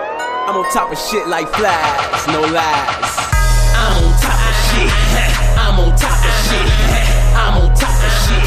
I'm on top of shit like flies, no lies. I'm